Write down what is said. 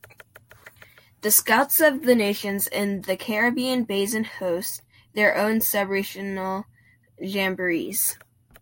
The Scouts of the nations in the Caribbean basin host their own subregional jamborees.